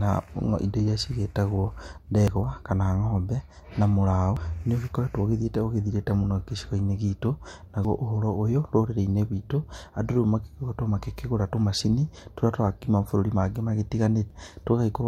na indo irĩa cigĩtagwo ndegwa kana ng'ombe na mũraũ nĩ ũgĩkoretwo ũgĩthiĩte ũgĩthirĩte gĩcigo-inĩ gitũ nagũo ũhoro ũyũ rũrĩrĩ-inĩ rwitũ andũ rĩu magĩkoretwo makĩgũra tũmacini tũrĩa tũrakiuma mabũrũri-inĩ mangĩ magĩtiganĩte tũgagĩkorwo